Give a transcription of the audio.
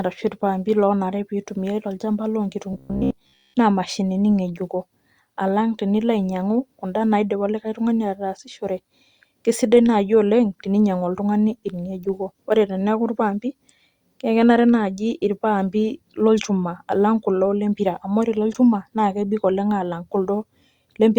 arashu impaampi lonare pitumiai tolchamba lonkitunkuuni, naa mashinini ng'ejuko. Alang' tenilo ainyang'u kunda naidipa likae tung'ani ataasishore, kesidai naji oleng, teninyang'u oltung'ani ing'ejuko. Ore teneeku irpaampi, kenare naaji irpaampi lolchuma, alang' kulo lempira. Amu ore lolchuma, na kebik oleng alang' kuldo lempira